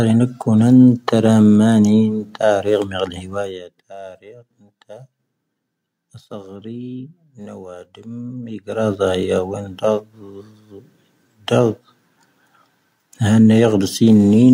ⵜⴰⵔⵉⵏⵉ ⵜⵓⵔⴰⵎⵎⴰⵏⵉ ⵜⴰⵔⵇ ⵎⴰⵏⵉⴳⵍⵉ ⵔⵉⵡⴰⵢⴰⵜ ⵜⴰⵔⵉ ⵏⵜⴰ ⴰⵙⵙⴰⴳⵔⵉ ⵏⴰⵡⴰⴷⵉⵎ ⵎⵉⴳⵔⵔⴰ ⴷⴰⵎ ⴰⵀⵉⵏⵏⴻ ⵢⴻⴳⵉⴷ ⵏⵉ ⵜⴰⴳⴰⵍ ⵙⵉⵀⴰⵍⴰⵜ ⴰⵍ ⵎⵉⵀⵏⴰ